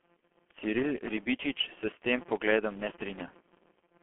Ciril Ribičič se s tem pogledom ne strinja.